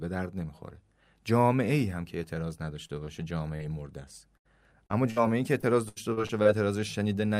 به درد نمیخوره جامعه ای هم که اعتراض نداشته باشه جامعه مرده است اما جامعه ای که اعتراض داشته باشه و اعتراضش شنیده